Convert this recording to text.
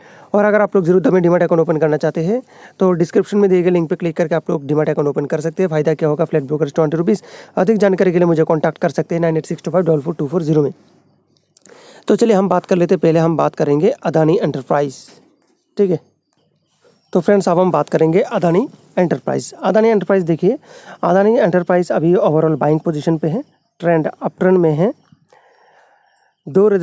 और अगर आप लोग जरूर दमें डीमार्ट अकाउंट ओपन करना चाहते हैं तो डिस्क्रिप्शन में दिए गए लिंक पर क्लिक करके आप लोग डीमार्ट अकाउंट ओपन कर सकते हैं फायदा क्या होगा फ्लैट ब्रोकर ट्वेंटी रुपीज़ अधिक जानकारी के लिए मुझे कॉन्टैक्ट कर सकते हैं nine eight six two five डॉल फोर टू फोर जीरो में तो चलिए हम बात कर लेते पहले हम बात करेंगे अदानी एंटरप्राइज ठीक है तो फ्रेंड्स अब हम बात करेंगे अदानी एंटरप्राइज अदानी एंटरप्राइज देखिए अदानी एंटरप्राइज अभी ओवरऑल बाइंग पोजीशन पे है ट्रेंड अप ट्रेंड में है दो